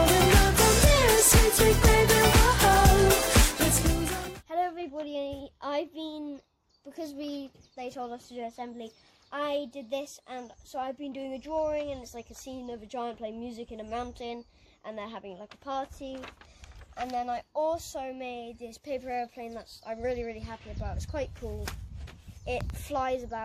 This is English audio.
Hello, everybody. I've been because we they told us to do assembly. I did this, and so I've been doing a drawing, and it's like a scene of a giant playing music in a mountain, and they're having like a party. And then I also made this paper airplane that I'm really, really happy about. It's quite cool it flies about